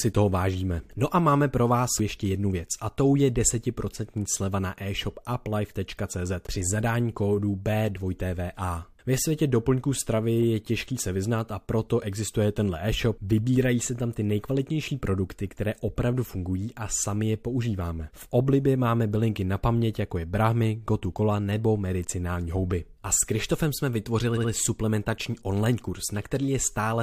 si toho vážíme. No a máme pro vás ještě jednu věc a tou je 10% sleva na e-shop uplife.cz při zadání kódu B2TVA. Ve světě doplňků stravy je těžký se vyznat a proto existuje tenhle e-shop. Vybírají se tam ty nejkvalitnější produkty, které opravdu fungují a sami je používáme. V oblibě máme bylinky na paměť, jako je brahmy, gotu kola nebo medicinální houby. A s Krištofem jsme vytvořili suplementační online kurz, na který je stále